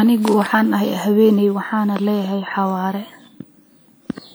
“Anigu waxaan ahay haweeney, waxaanan leeyahay xawaare.”